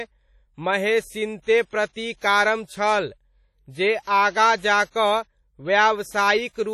महेशिन्ते प्रतिकारम छल, जे आगाँ जा कऽ व्यावसायिक